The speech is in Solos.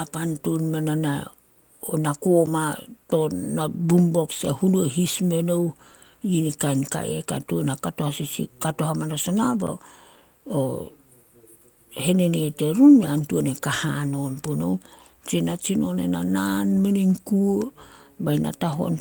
papan tun mena na, na koma to na bumboks e hunou his me nouh. Yi ni kain kai eh kato hamanas ona bo henene terun mei a tuan ka hanon punouh. Natsinon e na naan menin kuo, bai natahon